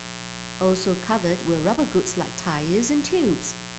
also covered were rubber goods like tyres and tubes